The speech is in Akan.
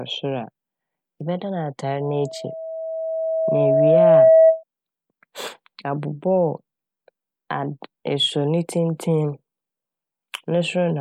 sor a, ɛbɛdan atar n'ekyir na ewie a abobɔɔw a, esuo ne tsentsen m' no sor na